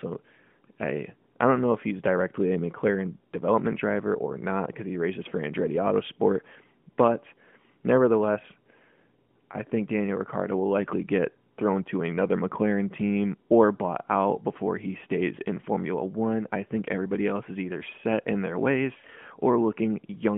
also a I don't know if he's directly a McLaren development driver or not because he races for Andretti Autosport, but nevertheless, I think Daniel Ricciardo will likely get thrown to another McLaren team or bought out before he stays in Formula One. I think everybody else is either set in their ways or looking younger